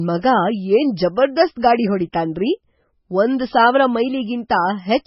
ಮಗಾ ಏನ್‌ ಜಬರ್ದಸ್ತ್ ಗಾಡಿ ಹೊಡಿತಾನ್ರೀ! ಒಂದು ಸಾವಿರ ಮೈಲಿಗಿಂತಾ ಹೆಚ್‌